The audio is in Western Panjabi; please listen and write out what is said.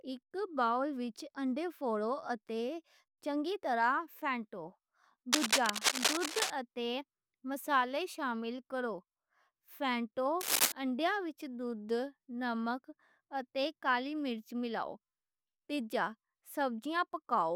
اک باؤ وچ انڈے فول تے چنگی ترا سینٹو۔ دوجا، دودھ اتے مسالے شامل کرو۔ انڈے وچ دودھ، نمک اتے کالی مرچ ملاؤ۔ تیجا، پکاؤ۔